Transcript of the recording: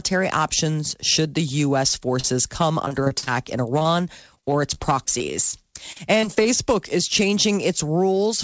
options should the U.S. forces come under attack in Iran or its proxies. And Facebook is changing its rules